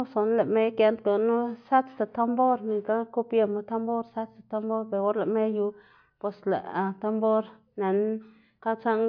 sono lëꞌ me giendga gunu sëtsda tambor nika kobiema tambor sëtsda tambor, ber or lëꞌ me yuwu bos lëꞌ tambor nën ga saꞌnga